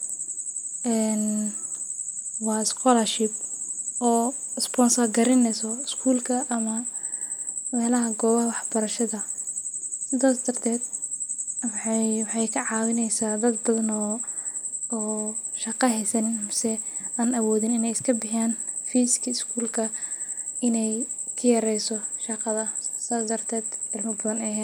waa iskuul ama meelaha wax barshada waxaay ka cawineysa dad badan aan shaqa haysanin oo aan iska bixin karin lacagta sidaas adretewd aay